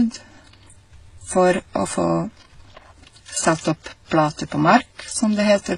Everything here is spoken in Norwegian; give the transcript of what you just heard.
for å få satt opp plate på mark, som det heter